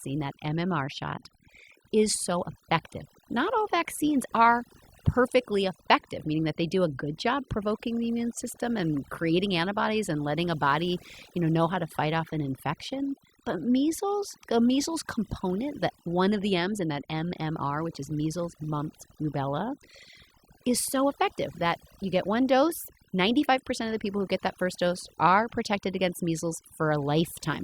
that MMR shot, is so effective. Not all vaccines are perfectly effective, meaning that they do a good job provoking the immune system and creating antibodies and letting a body, you know, know how to fight off an infection. But measles, the measles component, that one of the M's in that MMR, which is measles, mumps, rubella, is so effective that you get one dose. 95% of the people who get that first dose are protected against measles for a lifetime.